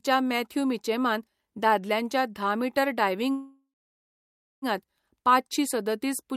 Matthew मिचॅमान दादल्यांच्या धा मीटर डायविंगांत पांचशीं सदतीस